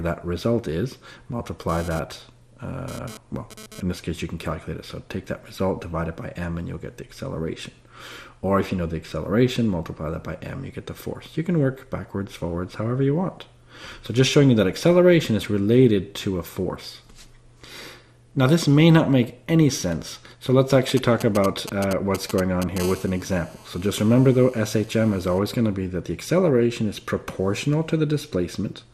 that result is, multiply that, uh, well, in this case, you can calculate it. So take that result, divide it by m, and you'll get the acceleration. Or if you know the acceleration, multiply that by m, you get the force. You can work backwards, forwards, however you want. So just showing you that acceleration is related to a force. Now this may not make any sense, so let's actually talk about uh, what's going on here with an example. So just remember though, SHM is always going to be that the acceleration is proportional to the displacement.